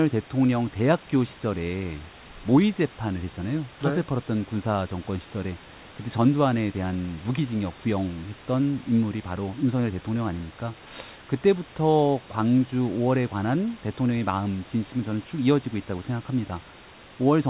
대통령 대학교 시절에 모의 재판을 했잖아요. 서세 네. 펄었던 군사 정권 시절에 그때 전두환에 대한 무기징역 구형했던 인물이 바로 윤석열 대통령 아닙니까? 그때부터 광주 5월에 관한 대통령의 마음 진심은 저는 쭉 이어지고 있다고 생각합니다. 5월